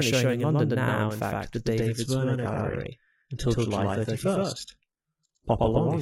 showing in London now, in fact, the David Zwirner Gallery until July 31st. Pop along if